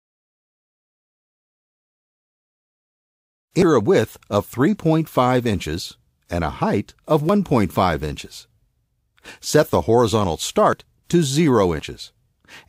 Enter a width of 3.5 inches and a height of 1.5 inches. Set the horizontal start to 0 inches